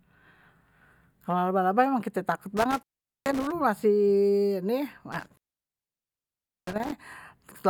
kalo laba-laba memang kite takut dulu masih